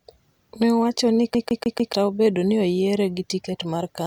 ne owacho ni kata obedo ni ne oyiere gi tiket mar